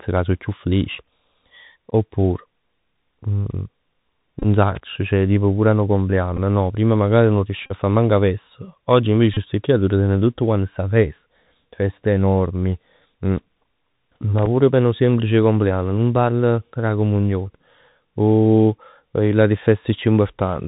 ca so chiù felic. Oppur nun sacc. Pur 'a nu compleanno no? Prima magari nun riusciv a fa manco 'a festa. Oggi invece ste creatur tenen tutt quant sta festa. Feste enormi. Ma pure p' nu semplice compleanno manc p' 'na comunione. O l'ate feste chiù important.